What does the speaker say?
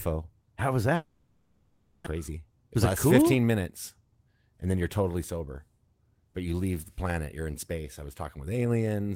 Bufo. How was that? crazy. Was it cool? 15 minutes, and then you're totally sober. But you leave the planet. You're in space. I was talking with aliens,